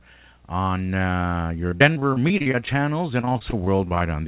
on uh, your Denver media channels and also worldwide on